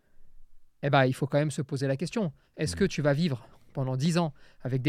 eh bien, il faut quand même se poser la question. Est-ce mm. que tu vas vivre pendant dix ans, avec des